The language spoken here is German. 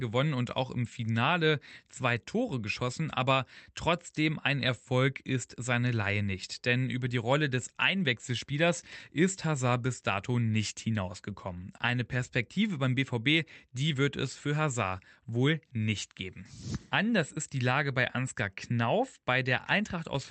gewonnen und auch im Finale zwei Tore geschossen, aber trotzdem ein Erfolg ist seine Laie nicht. Denn über die Rolle des Einwechselspielers ist Hazard bis dato nicht hinausgekommen. Eine Perspektive beim BVB, die wird es für Hazard wohl nicht geben. Anders ist die Lage bei Ansgar Knauf. Bei der Eintracht aus aus